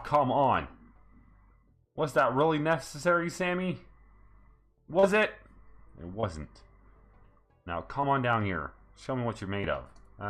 oh, come on. Was that really necessary, Sammy? Was it? It wasn't. Now, come on down here. Show me what you're made of. Uh,